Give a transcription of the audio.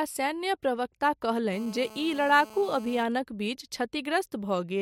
सैन्य प्रवक्ता कहलनि जे ई लड़ाकू अभियानक बीच क्षतिग्रस्त भऽ